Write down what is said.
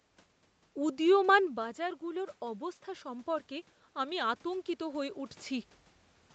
উদীয়মান বাজারগুলোর অবস্থা সম্পর্কে আমি আতঙ্কিত হয়ে উঠছি।